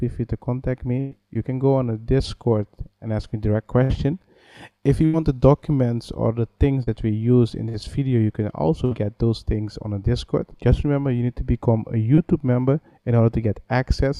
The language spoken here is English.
feel free to contact me you can go on a discord and ask me direct question if you want the documents or the things that we use in this video, you can also get those things on a Discord. Just remember you need to become a YouTube member in order to get access